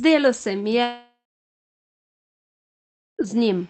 Zdelo se mi je, z njim,